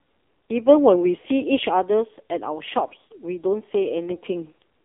even when we see each others at our shops we don't say anything